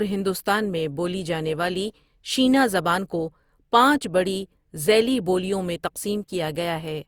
ہندوستان میں بولی جانے والی شینا زبان کو پانچ بڑی ذیلی بولیوں میں تقسیم کیا گیا ہے ۔